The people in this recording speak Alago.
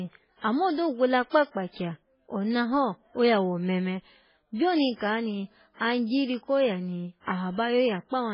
ama do gwola kpakpakya ona ho oya womeme byoni nka ni, an gyiri koya ni aha ba yoya kpawa